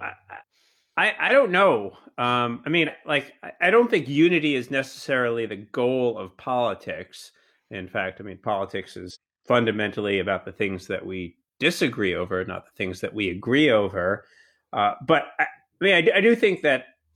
I I don't know. Um, I mean, I like I don't think unity is necessarily the goal of politics. In fact, I mean, politics is fundamentally about the things that we disagree over, not the things that we agree over. Uh, but uh, I mean, I, I do think that